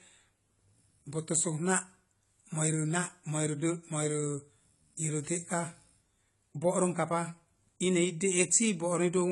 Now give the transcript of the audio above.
bo tosək na mo̱o̱ iirə na’ mooirə də', mo̱o̱irə iirə te'ke, bo̱'rəm ka pa. Ina i de'ek sə i bo̱'rə i dook